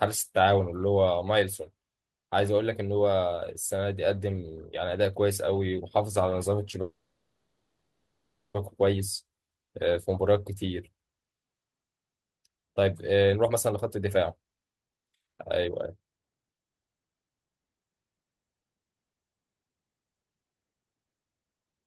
حارس التعاون اللي هو مايلسون عايز اقول لك ان هو السنه دي قدم يعني اداء كويس قوي وحافظ على نظام تشيباكو كويس آه، في مباريات كتير طيب آه، نروح مثلا لخط الدفاع ايوه أيوة.